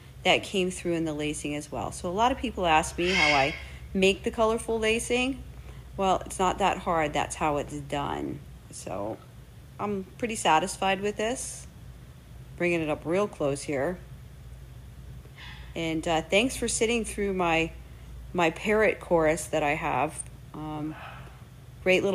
That came through in the lacing as well. So a lot of people ask me how I make the colorful lacing. Well, it's not that hard. That's how it's done. So I'm pretty satisfied with this. Bringing it up real close here. And uh, thanks for sitting through my my parrot chorus that I have. Um, Great little